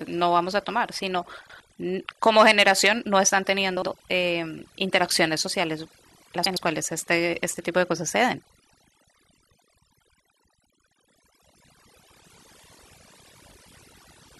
no vamos a tomar, sino mm, como generación no están teniendo em, interacciones sociales en las cuales este, este tipo de cosas se den.